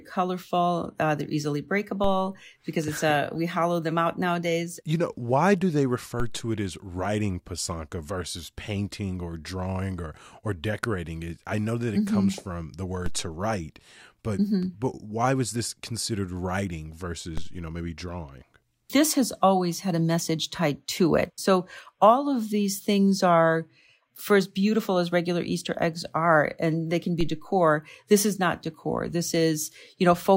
colorful. Uh, they're easily breakable because it's a, we hollow them out nowadays. You know, why do they refer to it as writing Pasanka versus painting or drawing or, or decorating it? I know that it mm-hmm. comes from the word to write, but, mm-hmm. but why was this considered writing versus, you know, maybe drawing? This has always had a message tied to it. So all of these things are for as beautiful as regular Easter eggs are, and they can be decor, this is not decor. This is, you know, folk